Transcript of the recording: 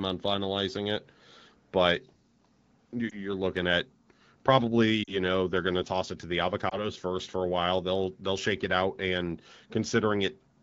on finalizing it, but you're looking at probably you know they're going to toss it to the avocados first for a while. They'll they'll shake it out, and considering it